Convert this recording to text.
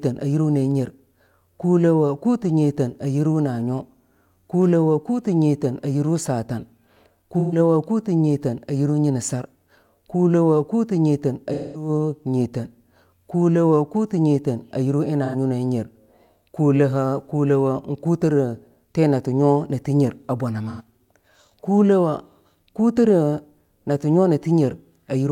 yirwu na nyer kulawo kuteh nyitten yirwu na nyo kulewo kuteh nyiteen yirwu satan kulewo kuteh nyitten yirwu nyinesar kulawo kuteh nyitten yirwu nyiteen kulawo kuteh nyiteen yirwu nyiteen kulawo kuteh nyitten yirwu nanyo nanyer kulawo kutere na nyo na nyer bi bwanama kulewo kutere na nyo nyer a yirwu